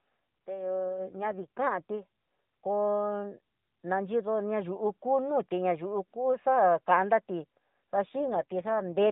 té ñadi kanti ko'o naxhidu ku'u hu nutí ña yukuxa'a kandati, vaxhinkati xa'a